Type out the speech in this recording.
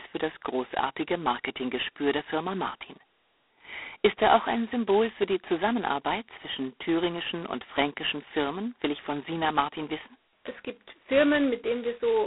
für das großartige Marketinggespür der Firma Martin. Ist er auch ein Symbol für die Zusammenarbeit zwischen thüringischen und fränkischen Firmen, will ich von Sina Martin wissen? Es gibt Firmen, mit denen wir so,